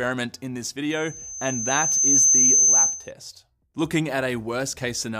experiment in this video, and that is the lap test. Looking at a worst case